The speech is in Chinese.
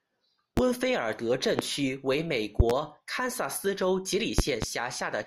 温菲尔德镇区为美国堪萨斯州吉里县辖下的